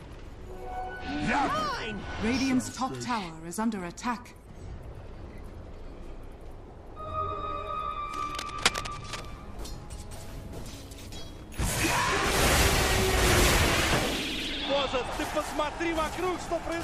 top tower is under attack. Боже, ты посмотри вокруг, что